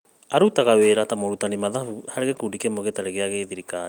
Arutaga wĩra ta mũtari mathabu harĩ gĩkundi kĩmwe gĩtarĩ gĩa gĩthirikari